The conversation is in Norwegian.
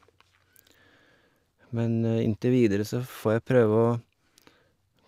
Men inntil videre så får jeg prøve å